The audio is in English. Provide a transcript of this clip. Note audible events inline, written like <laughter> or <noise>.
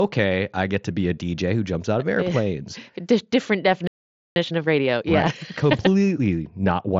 okay, I get to be a DJ who jumps out of <laughs> airplanes. D- different definition of radio. Yeah. Right. Completely not what